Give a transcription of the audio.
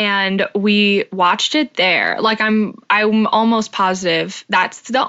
and we watched it there. Like I'm I'm almost positive that's the